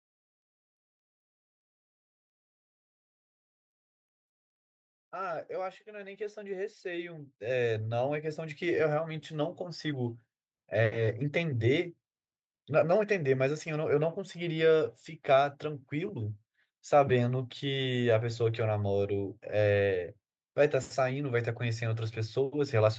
Ah, eu acho que não é nem questão de receio, é, não, é questão de que eu realmente não consigo, é, entender. Na- Não entender, mas assim, eu não, eu não conseguiria ficar tranquilo sabendo que a pessoa que eu namoro é, vai estar saindo, vai estar conhecendo outras pessoas, relacionando